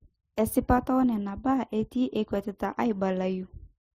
Esipata onena baa etii enkwetita aibalayu